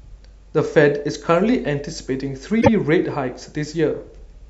the fed is currently anticipating three rate hikes this year